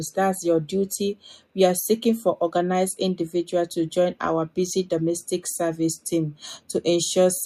that's your duty we are seeking for organized individual to join our busy domestic service team to ensure